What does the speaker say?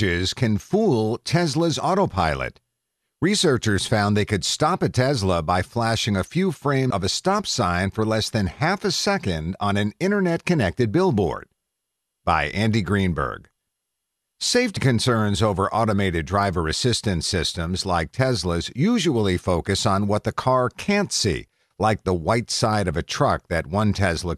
can fool Tesla's autopilot. Researchers found they could stop a Tesla by flashing a few frames of a stop sign for less than half a second on an internet connected billboard. By Andy Greenberg. Safety concerns over automated driver assistance systems like Tesla's usually focus on what the car can't see, like the white side of a truck that one Tesla